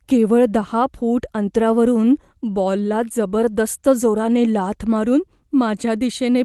केवळ दहा फूट अंतरावरून बॉलला जबरदस्त जोराने लाथ मारून माझ्या दिशेने